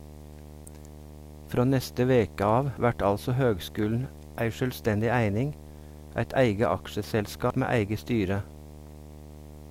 Frå neste veke av vert altså høgskulen ei sjølvstendig eining, eit eige aksjeselskap med eige styre.